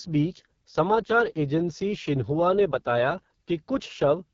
बीच, समाचार agency Xinhua ने बताया कि कुछ शव